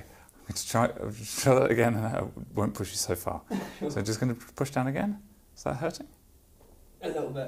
let try, Show that again and I won't push you so far. so I'm just going to push down again. Is that hurting? A little bit.